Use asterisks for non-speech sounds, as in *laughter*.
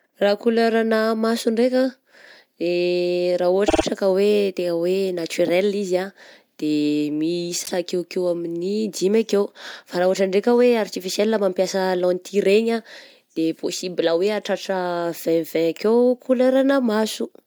Raha kolerana maso ndraika *hesitation* raha ohatra ka hoe tena hoe naturelle izy ah de miisa akeokeo amin'ny dimy akeo, fa raha ohatra ndraika artificiel mampiasa lentille regny ah de possible hoe ahatratra vingt vingt akeo kolerana maso.